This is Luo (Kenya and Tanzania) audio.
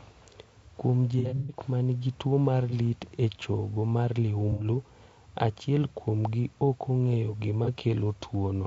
Kuom ji adek ma nigi tuo mar lit e chogo mar liumblu, achiel kuomgi ok ong'eyo gima kelo tuwono.